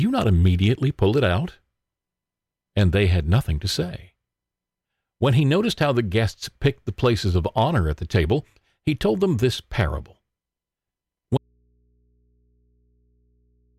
you not immediately pull it out? And they had nothing to say. When he noticed how the guests picked the places of honor at the table, he told them this parable. When